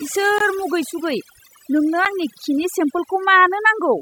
इसोर मुगै सुगै। नोंनो आंनि खिनि सेमपोलखौ मानो नांगौ?